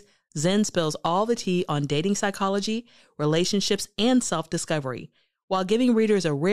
Zen spills all the tea on dating psychology, relationships, and self discovery while giving readers a rare